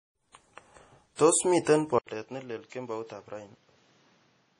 Tos miten boldet nelel kemboutab raini